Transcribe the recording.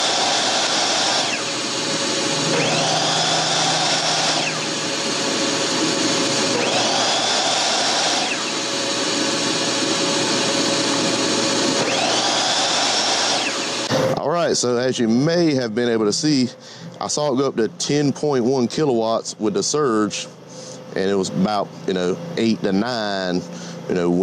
All right, so as you may have been able to see, I saw it go up to 10.1 kilowatts with the surge, and it was about, you know, eight to nine, you know, when